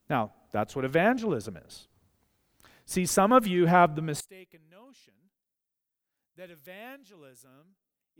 Now, that's what evangelism is. See, some of you have the mistaken notion that evangelism